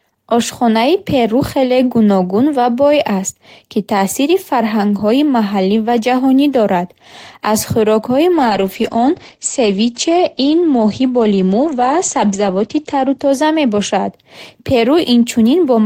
Ошхонаи Перу хеле гуногун ва бой аст, ки таъсири фарҳангҳои маҳаллӣ ва ҷаҳонӣ дорад. Аз хӯрокҳои маъруфи он севиче, ин моҳӣ бо лимӯ ва сабзавоти тару тоза мебошад. Перу инчунин бо